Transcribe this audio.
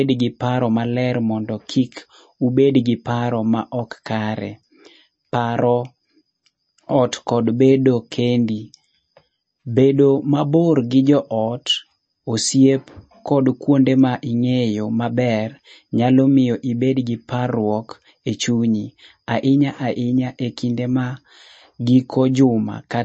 gi paro maler mondo kik ubed gi paro maok kare. Paro ot kod bedo kendi. Bedo mabor gi joot, osiep kod kuonde ma ing'eyo maber nyalo miyo ibed gi parruok e chunyi. Ahinya ahinya e kinde ma giko juma